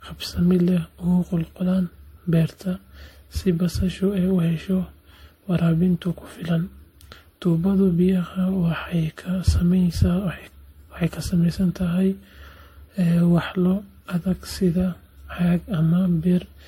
habsami leh ugu qulqulaan beerta si basashu u hesho waraabinta ku filan. Tuubada biyaha waxay ka samaysan tahay walxo adag sida caag ama bir